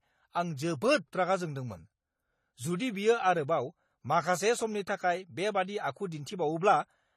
आं जोबोद रागा जोंदोंमोन। जुदि बियो आरोबाव माखासे समनि थाखाय बेबायदि आखु दिन्थिबावोब्ला,